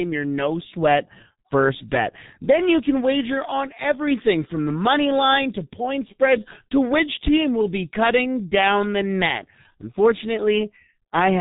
your no sweat first bet. Then you can wager on everything from the money line to point spreads to which team will be cutting down the net. Unfortunately, I